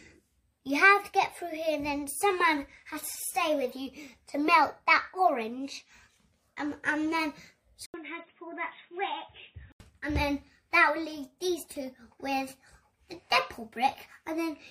you have to get through here and then Sandman has to stay with you to melt that orange and um, and then someone has to pull that switch and then that will leave these two with the Deadpool brick and then